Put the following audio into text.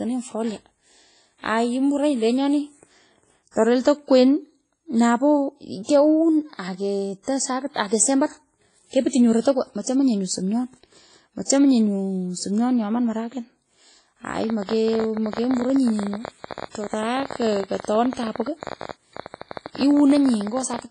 aitenenyi folia, aai imburonyi, lenyoni, atoreltoi kween napoo kewoon aketo sakit akesombar keputyo nyu rotokwo mochemaye nyo somyoon, mochemnye nyu somyoon nyooman marakwan aai moke mkembrony nyengo atotae kikutowan tapuk iwunonyi nkoo bakitrechae